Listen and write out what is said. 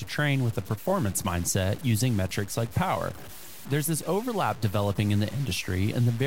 train with a performance mindset using metrics like power. There's this overlap developing in the industry, and the